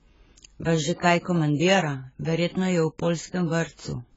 Vas že kaj komandira, verjetno je v poljskem vrtcu?